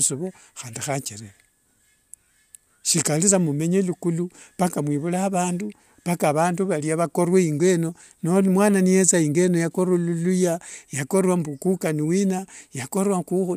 voo handi khacherere. Shikari mbu mumenye lukuli mpaka mwivule avandu mpaka vandu varia vakorue ingo eno. Mwana niyetha ingo eno yakorua luluhya yakorua mbu kuka niwina yakorua kukhu